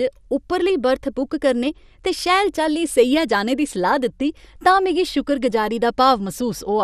च उप्परली berth book करने ते शैल चाल्ली सेइयै जाने दा सलाह् दित्ती तां मिगी शुकरगुजारी दा भाव मसूस होआ